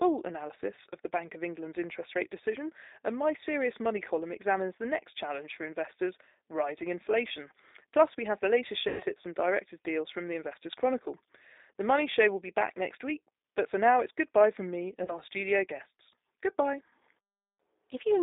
full analysis of the Bank of England's interest rate decision, and my serious money column examines the next challenge for investors rising inflation. Plus, we have the latest share tips and directors' deals from the Investors Chronicle. The Money Show will be back next week, but for now, it's goodbye from me and studio guests. Goodbye. If you